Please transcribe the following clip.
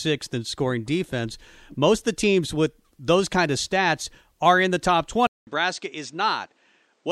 in scoring defense. Most of the teams with those kind of stats are in the top 20. Nebraska is not.